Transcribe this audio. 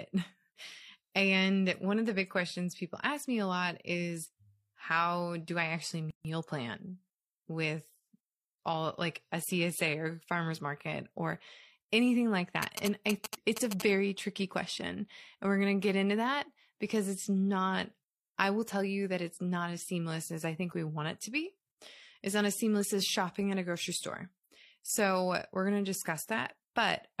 it? and one of the big questions people ask me a lot is how do I actually meal plan with all like a CSA or farmers market or anything like that? And I it's a very tricky question. And we're going to get into that because it's not I will tell you that it's not as seamless as I think we want it to be is not as seamless as shopping at a grocery store. So we're going to discuss that. But